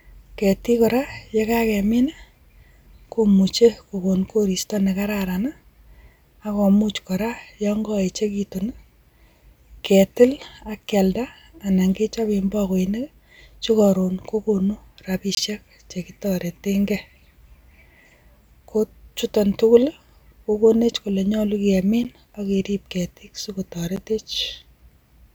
Ketik koraa yon kakemin komuche kokon koristo nekararan nii ak komuch koraa yon kokoyechekitun nii ketil ak kyalda anan kechoben bokoinik chekorun kokonu rabishek chekitoreten gee, ko chutok tuku kokonech kole nyolu kemin ak kerib ketik sikotoretech.